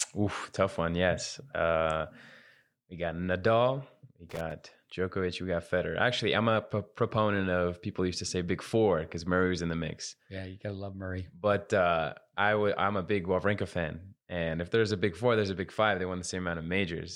Oof, tough one. Yes. Uh, we got Nadal, we got Djokovic, we got Federer. Actually, I'm a p- proponent of people used to say big four because Murray was in the mix. Yeah, you gotta love Murray. But uh, I w- I'm a big Wawrinka fan, and if there's a big four, there's a big five. They won the same amount of majors,